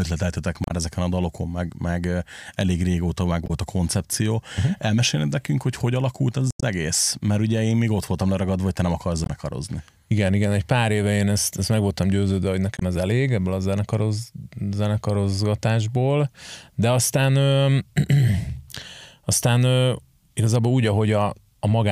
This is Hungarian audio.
ötleteltetek már ezeken a dalokon, meg, meg elég régóta meg volt a koncepció. Uh-huh. Elmesélned nekünk, hogy hogy alakult ez az egész? Mert ugye én még ott voltam leragadva, hogy te nem akarsz zenekarozni. Igen, igen, egy pár éve én ezt, ezt meg voltam győződve, hogy nekem ez elég ebből a zenekaroz, zenekarozgatásból, de aztán ö, aztán ö, igazából úgy, ahogy a, a